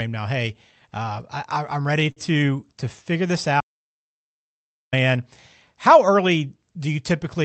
frame now, hey, uh, I, I'm ready to to figure this out, plan. How early do you typically